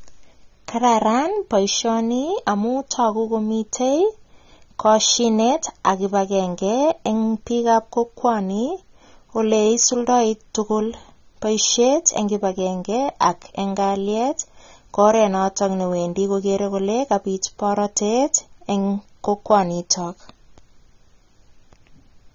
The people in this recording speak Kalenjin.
Kararan boisioni amu toku komite kosyinet ak kibakenge eng piikab kokwoni kole isuldoe tugul boisiet eng kibakenge ak eng kalyet, ko oret noto ne wendi kokere kole kabit borotet eng kokwonitok.